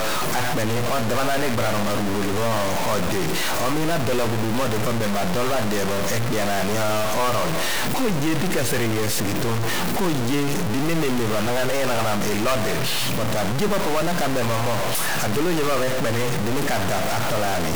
akpeni odaphanni ani igbaranum aruwool pho odi omiin adool aghuduum mo odi omem mo adool pho adien pho ekpianaani orool koye di kasereghi ghaan dighi toon kooye di mee mee meem ro naghan linaghan iloodi nut oye di na ka beem madool oye pho phon pho ekpeni orool mi ka daap atool aani